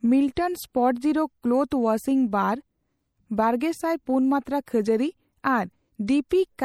Milton Spotzero cloths washing brush, ᱵᱟᱨᱜᱮᱥᱟᱭ ᱯᱩᱱ ᱢᱟᱱᱛᱨᱟ ᱠᱷᱟᱹᱡᱟᱹᱲᱤ, ᱟᱨ ᱰᱤᱯᱤ